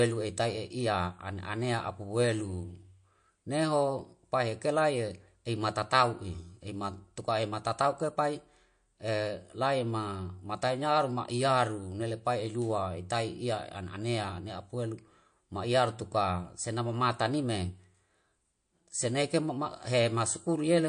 etai e'iya an anea apu welu. Neho pai heke lai'e ei matatau'i, tuka ematatau ke pai lai ma matai nyaru ma iyaru nele pai elua etai iya an anea ne apu welu ma iyaru tuka senama mata nime seneke he masukuri yele